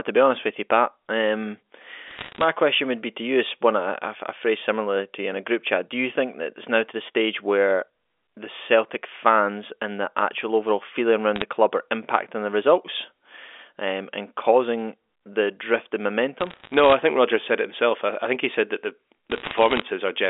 To be honest with you, Pat. Um, my question would be to you, is one a a phrase similarly to you in a group chat. Do you think that it's now to the stage where the Celtic fans and the actual overall feeling around the club are impacting the results um, and causing the drift in momentum? No, I think Rodgers said it himself. I, I think he said that the, the performances are